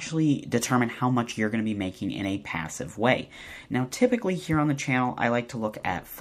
actually determine how much you're going to be making in a passive way. Now, typically here on the channel, I like to look at